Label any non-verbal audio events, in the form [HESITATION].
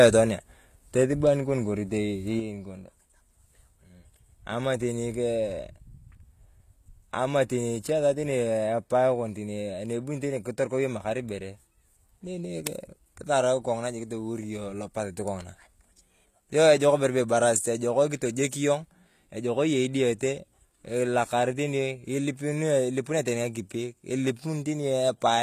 tosibu anikon kori teyei niuon dee. Ama teni keep [HESITATION] ama teni eche esaa teni epae kon teni anibuni teni kiterukau yong lopasit jik kong'ina. Kwaa ejok ibere be ibarasil, ejoko kitojoki yong ejoko eyei diyete, ilakaar teni ilipunea teni ng’akipi, ilipuni teni epae